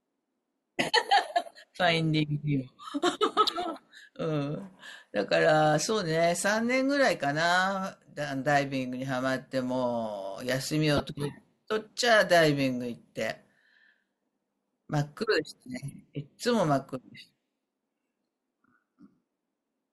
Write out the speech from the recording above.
ファインディングにも。うん。だから、そうね、3年ぐらいかな、ダ、ダイビングにはまって、もう、休みを取、取っちゃダイビング行って、真っ黒でしたね。いっつも真っ黒です。